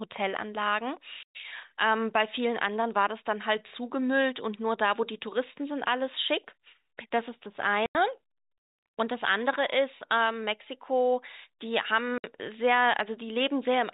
Hotelanlagen. Ähm, bei vielen anderen war das dann halt zugemüllt und nur da, wo die Touristen sind, alles schick. Das ist das eine. Und das andere ist, ähm, Mexiko, die haben sehr, also die leben sehr im